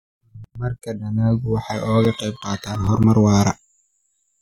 Horumarka dalaggu waxa uu ka qayb qaataa horumar waara.